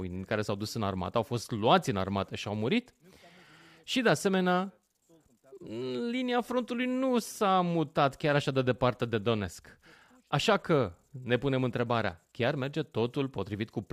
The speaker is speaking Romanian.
care s-au dus în armată, au fost luați în armată și au murit. Uh, și de asemenea, linia frontului nu s-a mutat chiar așa de departe de Donetsk. Așa că ne punem întrebarea, chiar merge totul potrivit cu